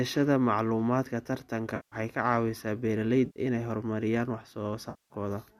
macluumaadka tartanka waxay ka caawisaa beeralayda inay horumariyaan wax soo saarkooda.